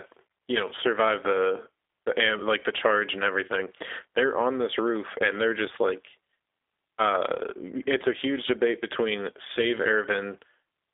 you know survived the the am like the charge and everything they're on this roof and they're just like uh it's a huge debate between save erwin